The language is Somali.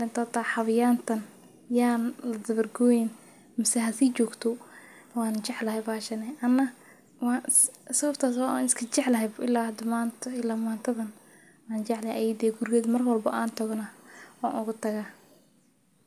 dito hasi jogto ya ladawar goynin wan jeclahay anaigana wanjeclaha mar walbawo an ayeydey gurogeda tago wan ogu taga wan iska jeclahay bahashan.